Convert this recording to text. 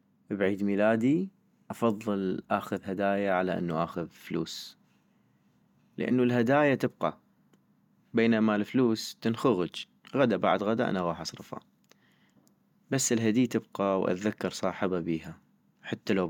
بعيد ميلادي ؟ افضل اخذ هدايا على انو اخذ فلوس - لانو الهدايا تبقى، بينما الفلوس تنخغج غدا بعد غدا انا غاح اصرفا، بس الهدي تبقى واذكر صاحبا بيها، حتى لو